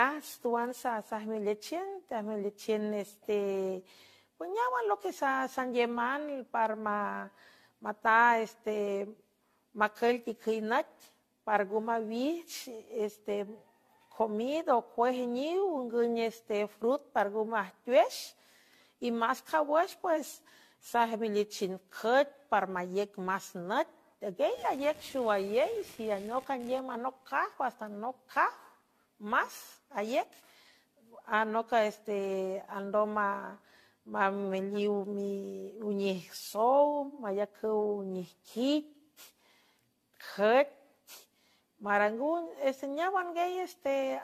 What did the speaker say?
tuan sasajmiliechiün teajmelichiün neste eneáwan loquessanguieman parmata estemacül ticüy nüt par ngü mawijch este comid ocuej niw ingüwnes te frut par ngü majtuex y más cawüx pues sajmilichind cüet par maíéc más nt guiey ayec xowayey sianeoc anguiem anoc caj asta noc j s aiec anoc a este alndom mameliw unij sow mayacüw nejquit cüet marangeste náwan gueysealndom